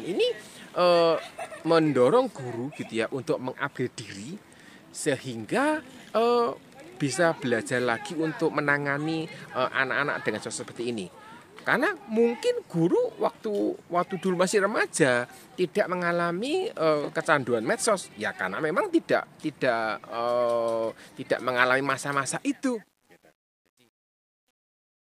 ini e, mendorong guru gitu ya untuk mengupgrade diri sehingga e, bisa belajar lagi untuk menangani eh, anak-anak e, dengan sosok seperti ini. Karena mungkin guru waktu waktu dulu masih remaja tidak mengalami uh, kecanduan medsos ya karena memang tidak tidak uh, tidak mengalami masa-masa itu gitu. Jadi ini hal-hal yang